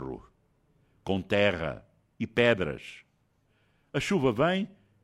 com terra, e pedras. A chuva vem